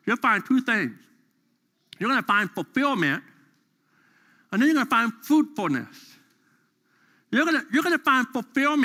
you'll find two things. You're going to find fulfillment, and then you're going to find fruitfulness. You're going to, you're going to find fulfillment.